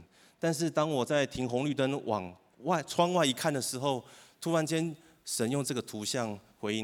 但是，当我在停红绿灯往外窗外一看的时候，突然间，神用这个图像回应